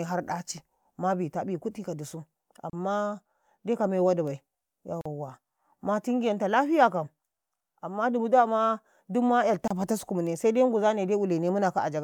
har ɗaci mabitaƃi kuti ka dirsu amma de ka me wadibai yawwa matingenta lafiya kam amma dumu dam duk ma 'yalita pataskumne seden nguzane de ulenemunaka a yaga